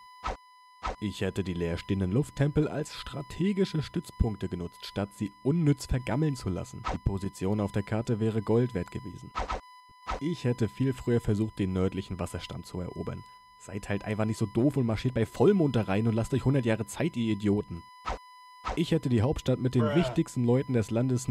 Ich hätte die leerstehenden Lufttempel als strategische Stützpunkte genutzt, statt sie unnütz vergammeln zu lassen. Die Position auf der Karte wäre Gold wert gewesen. Ich hätte viel früher versucht, den nördlichen Wasserstamm zu erobern. Seid halt einfach nicht so doof und marschiert bei Vollmond da rein und lasst euch 100 Jahre Zeit, ihr Idioten. Ich hätte die Hauptstadt mit den Bäh. wichtigsten Leuten des Landes